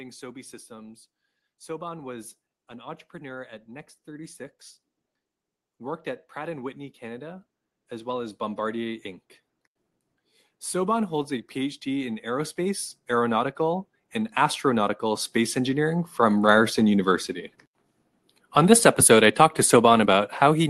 Sobi Systems, Soban was an entrepreneur at Next 36, worked at Pratt & Whitney Canada, as well as Bombardier Inc. Soban holds a PhD in aerospace, aeronautical, and astronautical space engineering from Ryerson University. On this episode, I talked to Soban about how he